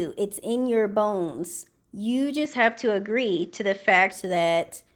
it's in your bones. You just have to agree to the fact that